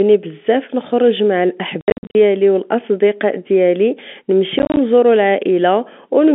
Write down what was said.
بزاف نخرج مع الاحباب ديالي والاصدقاء ديالي نمشيو نزورو العائلة